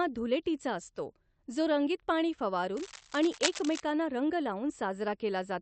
'धुलेटी' चा असतो, जो रंगीत पाणी फवारून आणि एकमेकांना रंग लावून साजरा केला